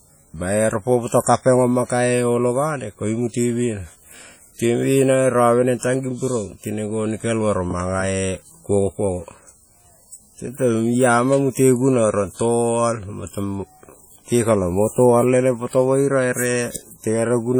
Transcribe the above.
pa bere poto kapen nomon oio nenone, koiung mute guno bena robenen tang ning burombe goni kel mo rong mana kugo kogo ko iama ko mute guno rong toal gekolon mo toal lambe meng poromo ere mute guno